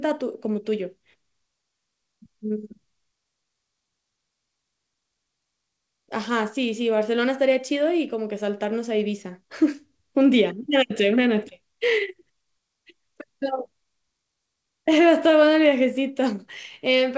cuenta tu- como tuyo. Mm, Ajá, sí, sí, Barcelona estaría chido y como que saltarnos a Ibiza. Un día, una noche, una noche. No, Va a estar bueno el viajecito. Eh,